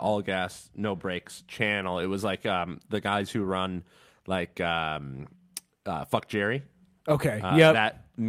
all gas no brakes channel. It was like um, the guys who run like um, uh, fuck Jerry. Okay. Uh, That